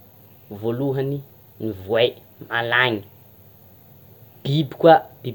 voalohany ny voay malagny, biby koa